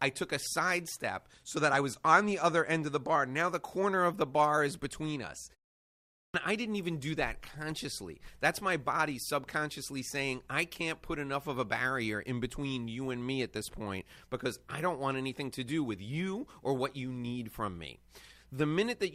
I took a sidestep so that I was on the other end of the bar. Now the corner of the bar is between us. and I didn't even do that consciously. That's my body subconsciously saying, I can't put enough of a barrier in between you and me at this point because I don't want anything to do with you or what you need from me the minute that